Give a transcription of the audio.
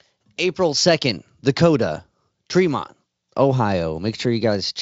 April 2nd, the Coda, Tremont, Ohio. Make sure you guys